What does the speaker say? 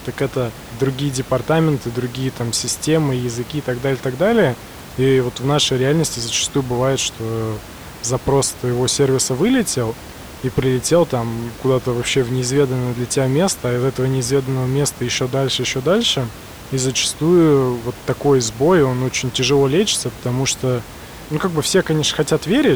так это другие департаменты, другие там системы, языки и так далее, и так далее. И вот в нашей реальности зачастую бывает, что запрос твоего сервиса вылетел, и прилетел там куда-то вообще в неизведанное для тебя место, а из этого неизведанного места еще дальше, еще дальше. И зачастую вот такой сбой, он очень тяжело лечится, потому что, ну, как бы все, конечно, хотят верить